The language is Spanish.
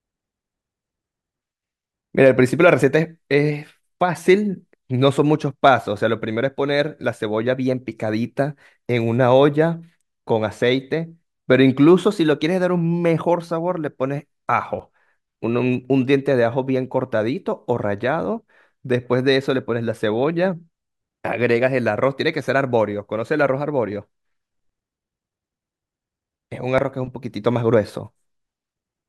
Mira, al principio la receta es, es fácil, no son muchos pasos, o sea, lo primero es poner la cebolla bien picadita en una olla con aceite, pero incluso si lo quieres dar un mejor sabor, le pones ajo, un, un un diente de ajo bien cortadito o rallado, después de eso le pones la cebolla, agregas el arroz, tiene que ser arbóreo, ¿Conoce el arroz arbóreo? Es un arroz que es un poquitito más grueso.